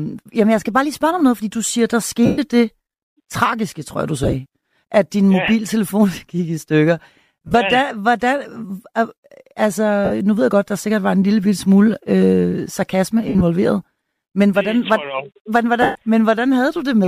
Jamen, jeg skal bare lige spørge om noget, fordi du siger, der skete det tragiske, tror jeg, du sagde, at din ja. mobiltelefon gik i stykker. Hvordan, ja. hvordan, øh, altså, nu ved jeg godt, der sikkert var en lille vild smule øh, sarkasme involveret, men hvordan, hvordan, hvordan, hvordan, men hvordan havde du det med,